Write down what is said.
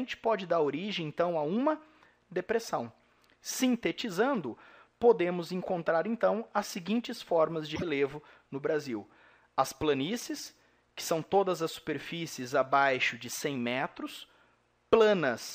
pode dar origem, então, a uma depressão. Sintetizando, podemos encontrar então as seguintes formas de relevo no Brasil: as planícies, que são todas as superfícies abaixo de 100 metros, planas,